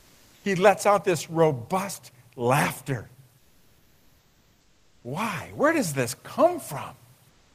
he lets out this robust laughter. Why? Where does this come from?